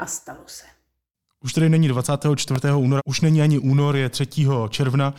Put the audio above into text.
stalo se. Už tedy není 24. února, už není ani únor, je 3. června.